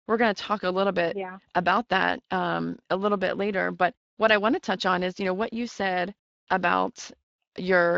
we're going to talk a little bit yeah. about that um, a little bit later. But what I want to touch on is, you know, what you said about your